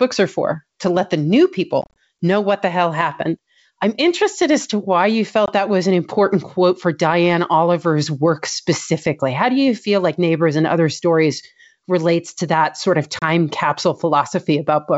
books are for to let the new people know what the hell happened I'm interested as to why you felt that was an important quote for Diane Oliver's work specifically. How do you feel like Neighbors and Other Stories relates to that sort of time capsule philosophy about